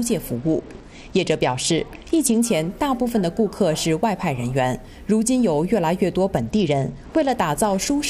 借服务。业者表示，疫情前大部分的顾客是外派人员，如今有越来越多本地人为了打造舒适